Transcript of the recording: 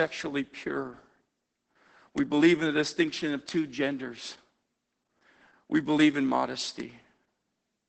sexually pure. We believe in the distinction of two genders. We believe in modesty.